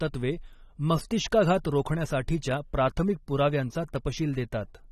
तत्त्वे मस्तिष्काघात रोखण्यासाठीच्या प्राथमिक पुराव्यांचा तपशील देतात.